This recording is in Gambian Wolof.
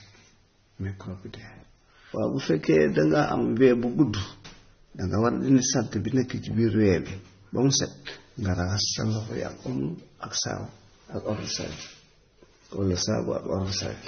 microbe bi dee. Waaw bu fekkee dangaa am we bu gudd danga war dindi saleté bi nekk ci bii we bi ba mu set nga raxas sa loxo yi ak omo ak saabu ak odsawel walla saabu ak odsawel.